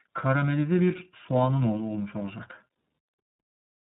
karamelize bir soğanın ol- olmuş olacak.